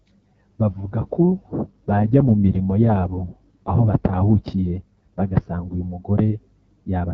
Bavuga ko bajya mu mirimo yabo aho batahukiye bagasanga uyu mugore